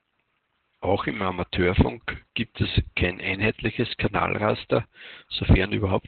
Auch im Amateurfunk gibt es kein einheitliches Kanalraster, sofern überhaupt